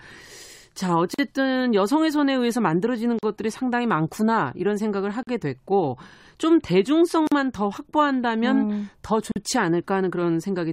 자, 어쨌든 여성의 손에 의해서 만들어지는 것들이 상당히 많구나 이런 생각을 하게 됐고 좀 대중성만 더 확보한다면 음. 더 좋지 않을까 하는 그런 생각이